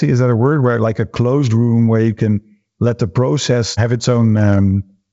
Is that a word where like a closed room where you can let the process have its own um,